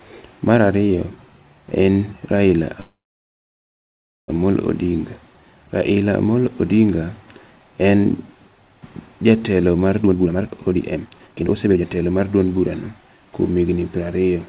Mar ariyo en Raila Amolo Odinga. Raila Amolo Odinga en jatelo mar duond bura mar ODM. Kendo osebedo jatelo mar duond bura no kuom higni piero ariyo.